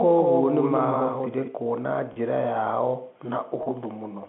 koguo nĩmahotire kũmĩona njĩra yao na ũhũthũ mũno.